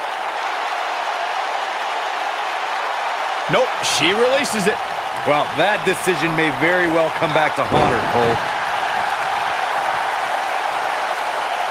Nope, she releases it. Well, that decision may very well come back to haunt her, Cole.